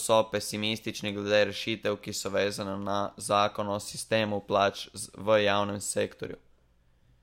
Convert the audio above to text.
so pesimistični glede rešitev, ki so vezane na zakon o sistemu plač v javnem sektorju.